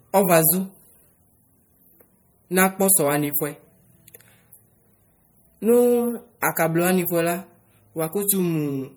ɔvazu, nakpɔsɔ wanɩfuɛ. Nʋ akabla wanɩ fuɛla wakʋmʋ